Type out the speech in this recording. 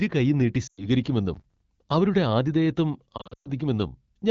ഇരുകൈയ്യും നീട്ടി സ്വീകരിക്കുമെന്നും അവരുടെ ആതിഥേയത്വം ആസ്വദിക്കുമെന്നും